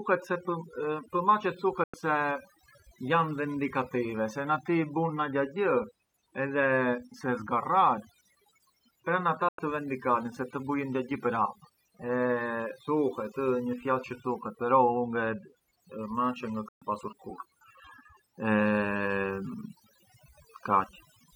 thuhet se, pë’ maçet thuhet se jan vendicative, se na ti i bun ndo gjagjë pran ato vendikaren se të bujën gjagjë prapa, thuhet ëh, ë një fjal çë thuhet, pran u maçe ngë pasur kurrë. e kaq.